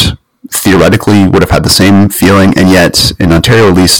theoretically would have had the same feeling. And yet, in Ontario at least,